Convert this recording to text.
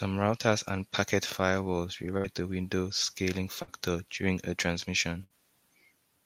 Some routers and packet firewalls rewrite the window scaling factor during a transmission.